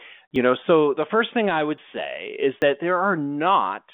you know, so the first thing I would say is that there are not